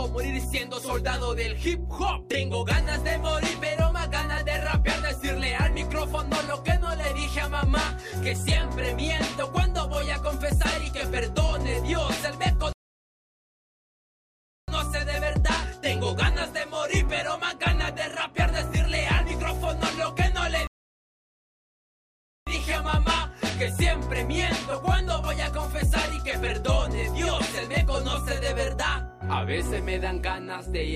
morir siendo soldado del hip hop. Tengo ganas de morir, pero más ganas de rapear, decirle al micrófono lo que no le dije a mamá, que siempre miente y que perdone Dios, Él me conoce de verdad. Tengo ganas de morir, pero más ganas de rapear, decirle al micrófono lo que no le dije a mamá. Que siempre miento cuando voy a confesar y que perdone Dios, Él me conoce de verdad. A veces me dan ganas de